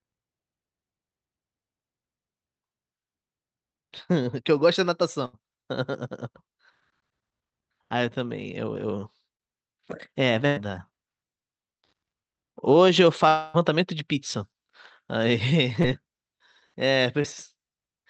Que eu gosto é natação. Ah, eu também. Eu, eu... É, é verdade. Hoje eu faço levantamento de pizza. Aí, é, preciso.